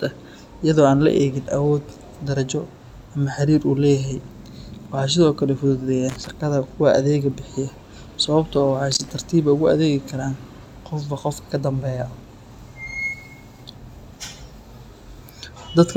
ah, iyado aan laegin awod darajo ama harir leye, waxa sidhokale fududeya shagada kuwa adega bihiya sawabto ah waxa si tartib ah oguadegi karan gofba gofka kadambeya, dadka